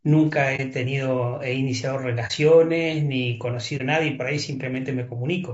nunca he tenido, he iniciado relaciones ni conocido a nadie, por ahí simplemente me comunico.